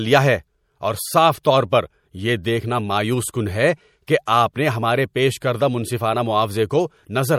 لیا ہے، اور صاف طور پر، یہ دیکھنا مایوس کن ہے کہ آپ نے ہمارے پیش کردہ منصفانہ معاوضے کو نظر